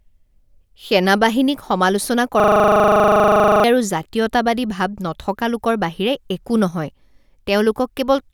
সেনাবাহিনীক সমালোচনা আৰু জাতীয়তাবাদী ভাৱ নথকা লোকৰ বাহিৰে একো নহয়। তেওঁলোকক কেৱল